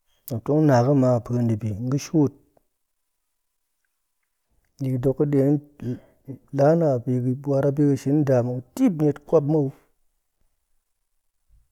ma̱p tong na ga̱ma a pa̱ debi tong ga̱ shuut bi ga̱ duk ga̱de war a bi ga̱duk ga̱ shin nda muk dip niet kwap mou,